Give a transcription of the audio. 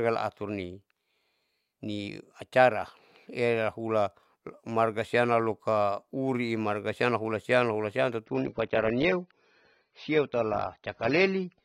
laaturni niacara iahela laura margasian laloka uri, margasian lahula lahulasian tutuni upacara niyeu siotala cakaleli,